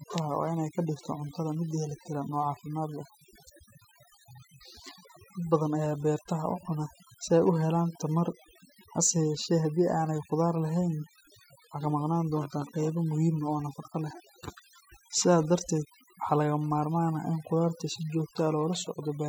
bertaha waa in ay ka dhigto cuntada mid dheellitiran oo caafimaad leh. Dad badan ayaa bertaha u cuna si ay u helaan tamar, hase yeeshee haddii aanay qudaar lahayn, waxaa ka maqnaan doona qaybo muhiim ah oo nafaqo ah. Sidaa darteed, waxaa lagama maarmaan ah in qudarta si joogto ah loola socdo